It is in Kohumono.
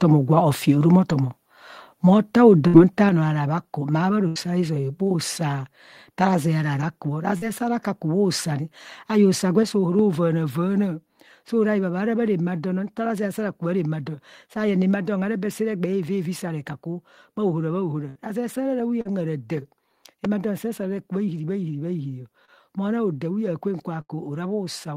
otomo, gwa ofi orom otomọ mootu odam nta nọọ araa raku bho, razee saa ra ka ku bhusa nta razee araa raku bho, razee saa ra ka ku bhusa re ayee usa gwe soo hora vaana vaana ɛoo ra hibhahaa ara bharaa maa don ọ nta razee a saa ra ku bha ramaa don, saa yee ramaadon aree bhesaare egbee evievi are ka ku bhaohora bhaohora, razee ɛaa rạ rạ huyeng raa daa, ramaadon saa re saa ra re ku bhaihiri, bhaihhiri bhaihiri mona daam huyeng a kwem kwa ku, ara bhusa